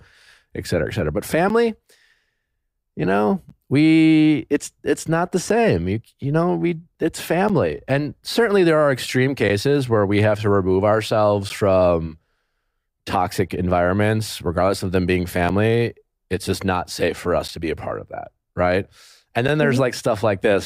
et cetera, et cetera. But family, you know, we it's it's not the same. You you know, we it's family. And certainly there are extreme cases where we have to remove ourselves from toxic environments, regardless of them being family. It's just not safe for us to be a part of that, right? And then there's mm-hmm. like stuff like this